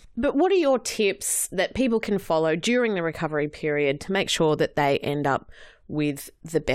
But what are your tips that people can follow during the recovery period to make sure that they end up with the